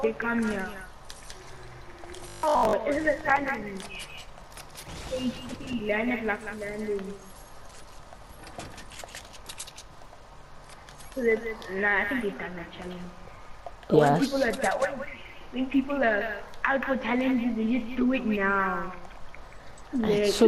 they come here? Oh, isn't it kind of HP, landed like landing. nah, I think they've done that challenge. Yes. When people are that when, when people are out for challenges, they just do it now. It's like, so